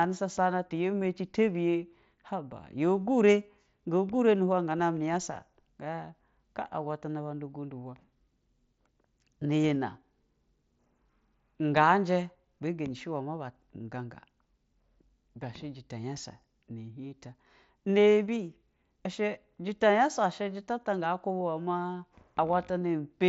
nɛ sasana tɛ yɛmɛcitabiyɛ haba na sura, nga knura nuhwɛ nga nami nu nyasa agwata na ba nda sondu bwa nɛ yiná nga njɛ bɛ nga shi i wɛ ḿa ḿa halakaka, ibɛ shɛ jɛta nyasa, nɛ hiing ta ɛmɛ yɛbi shɛ jɛta nyasa jɛta nyasa, na shi i wɛ ḿa ḿa halakaka ibɛ shɛ jɛta nyasa nɛ hiing ta ɛnɛ jɛta nyasa yebi shɛ jɛte nyasa jɛta hga kubɛi wɛḿa agwatana